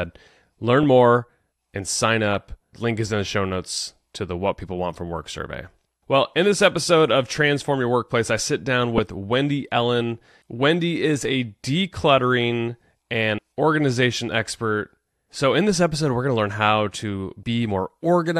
Learn more and sign up. Link is in the show notes to the What People Want from Work survey. Well, in this episode of Transform Your Workplace, I sit down with Wendy Ellin. Wendy is a decluttering and organization expert so, in this episode, we're going to learn how to be more